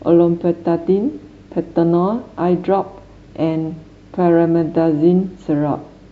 Olopatadine Patanol Eyedrop and Promethazine Syrup